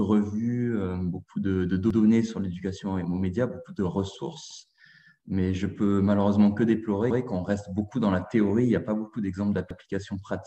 revues, euh, beaucoup de, de, données sur l'éducation et mon média, beaucoup de ressources mais je peux malheureusement que déplorer qu'on reste beaucoup dans la théorie. Il n'y a pas beaucoup d'exemples d'applications